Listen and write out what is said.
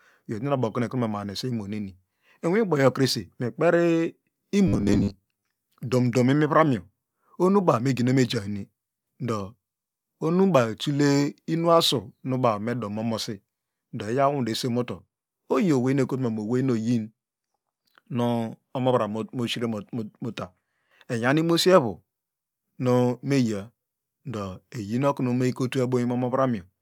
iyomeniekrume mahinese imoneni inwiboyo krese mikperi imoneni dom dom imivronuyo ohonu ubao megura ejahine ndo ohonu ubaw ehile inuasu baw medome omosu do eyaw unwudu esiemubo oyioweynuekotumanoweye no yin nu omavran oshre meta baw enyan imosievu nu meya ndo eyin oknu meyikotuebun omavranuyo